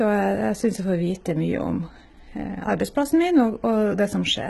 Og æ jeg syns jeg får vite mye om arbeidsplassen min og og det som skjer.